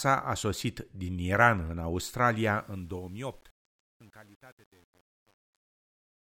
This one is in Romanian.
a sosit din Iran în Australia în 2008, în calitate de vorbitor nativ al limbii